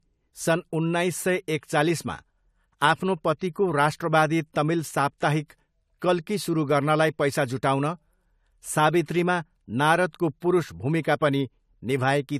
सन् उन्नाइस सय एकचालिसमा आफ्नो पतिको राष्ट्रवादी तमिल साप्ताहिक कल्की सुरु गर्नलाई पैसा जुटाउन, सावित्रीमा नारदको पुरुष भूमिका पनि निभाएकी